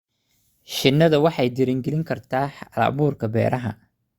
Shinnidu waxay dhiirigelin kartaa hal-abuurka beeraha.